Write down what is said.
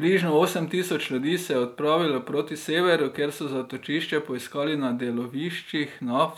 Približno osem tisoč ljudi se je odpravilo proti severu, kjer so zatočišče poiskali na deloviščih